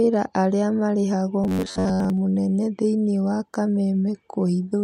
wĩra arĩa marĩhagwo musara mũnene thĩiniĩ wa kameme kũhithũrio.